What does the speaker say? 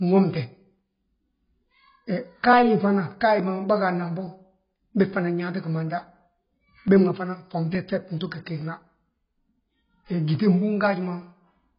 womte. He ghayi fana, ghayi ma bâgaadna bo, bég fana nyaanti gimanda, bég ma fana ffomte fee fi binto gegena. Gyíŧi mbúŋ gaaji ma,